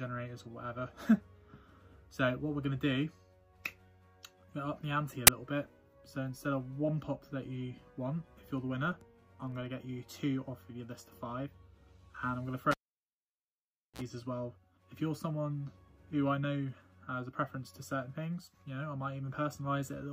generators or whatever. so what we're going to do, we're up the ante a little bit. So instead of one pop that you want, if you're the winner, I'm going to get you two off of your list of five. And I'm going to throw goodies as well. If you're someone who I know has a preference to certain things, you know, I might even personalise it a